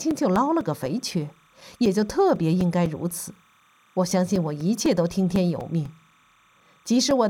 轻就捞了个肥缺，也就特别应该如此。我相信我一切都听天由命。即使我